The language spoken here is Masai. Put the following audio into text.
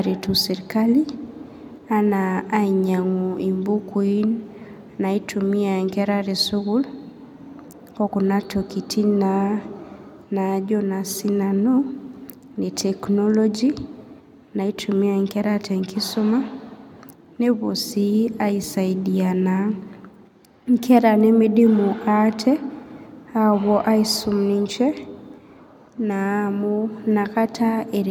aretoki serkali ainyangu impukuinaitumiabnkera tesukul okuna tokitin najo na sinanu te technology naitumiai nkera tenkisuma nepuobsibaisaidia nkera nimidimu ate apuo aisukbninche amu nakata